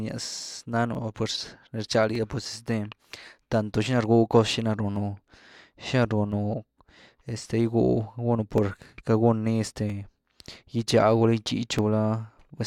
runias nanu pues ni rchag liga pues este tanto xina gwyw cos, tanto xina runu, xina runu este gygwyw, gunu por queity guun ni este gitchagu gulá gitchichu gulá pues